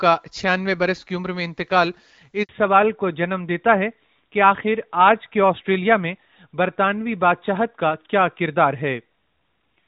کا چھیانوے برس کی عمر میں انتقال سوال کو جنم دیتا ہے کہ آخر آج کے آسٹریلیا میں برطانوی بادشاہت کا کیا کردار ہے